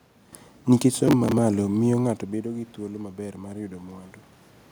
Nikech somo ma malo miyo ng�ato bedo gi thuolo maber mar yudo mwandu.